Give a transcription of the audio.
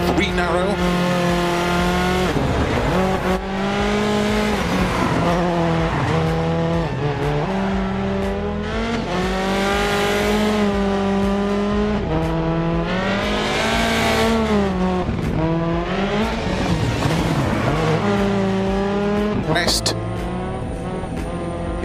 three narrow.